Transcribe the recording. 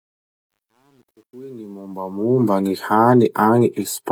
Lazao agnamiko hoe gny mombamomba gny hany agny